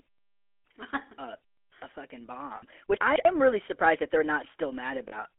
a fucking bomb, which I am really surprised that they're not still mad about